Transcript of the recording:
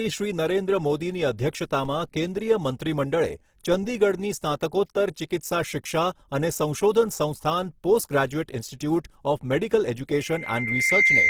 શ્રી નરેન્દ્ર મોદીની અધ્યક્ષતામાં કેન્દ્રીય મંત્રીમંડળે ચંડીગઢની સ્નાતકોત્તર ચિકિત્સા શિક્ષા અને સંશોધન સંસ્થાન postgraduate institute of medical education and રીસર્ચને